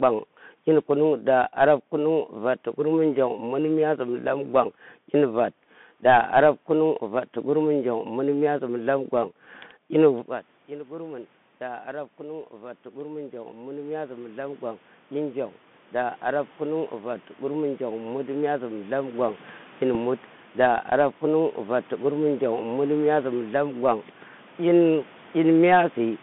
gwang, da, arap, kunung, vat, kurmun, njong, mut, myasi, mudlam, gwan, dyin vat, dyin kurmun, da, arap, kunung, vat, kurmnu, njong, mut, myasi, mudlam, gwang, dyin njong, da, arap, kunung, vat, kurmun, njong, mut, myasi, mudlam, gwang, dyin mut, da, arap, kunung, njong, mut, myasi, mudlam, gwang, dyin dyin myasi,